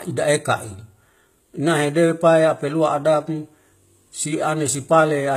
maida eka'i nahede pai apelua ada si ana sipale